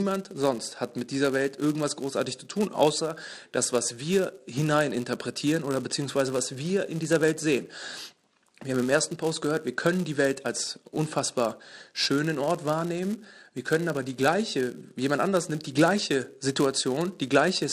Niemand sonst hat mit dieser Welt irgendwas großartig zu tun, außer das, was wir hinein interpretieren oder beziehungsweise was wir in dieser Welt sehen. Wir haben im ersten Post gehört, wir können die Welt als unfassbar schönen Ort wahrnehmen. Wir können aber die gleiche, jemand anders nimmt die gleiche Situation, die gleiche